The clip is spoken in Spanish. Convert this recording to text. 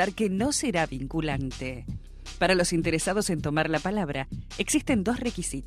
que no será vinculante. Para los interesados en tomar la palabra, existen dos requisitos.